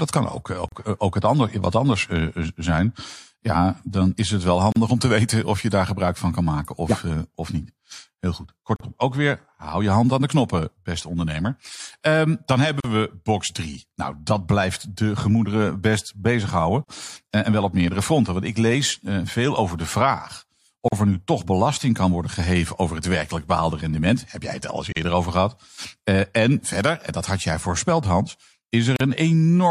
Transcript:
dat kan ook, ook, ook het ander, wat anders zijn ja, dan is het wel handig om te weten of je daar gebruik van kan maken of, eh, of niet. Heel goed. Kortom, ook weer, hou je hand aan de knoppen, beste ondernemer. Ehm, dan hebben we box 3. Nou, dat blijft de gemoederen best bezighouden. Uh, en wel op meerdere fronten. Want ik lees eh, veel over de vraag of er nu toch belasting kan worden geheven over het werkelijk behaalde rendement. Heb jij het al eens eerder over gehad? en verder, en dat had jij voorspeld, Hans is er een enorme